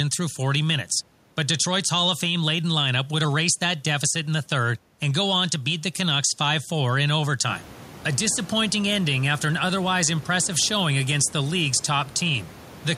through 40 minutes. But Detroit's Hall of Fame laden lineup would erase that deficit in the third and go on to beat the Canucks 5 4 in overtime. A disappointing ending after an otherwise impressive showing against the league's top team. The